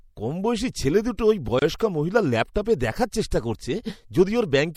কমবয়সী ছেলে দুটো ওই বয়স্কা মহিলার ল্যাপটপে দেখার চেষ্টা করছে যদি ওঁর ব্যাঙ্কের